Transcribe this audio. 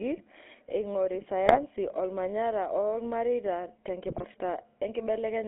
eingori sayansi, olmanyara o olmareita tenkipirta enkibelekenyata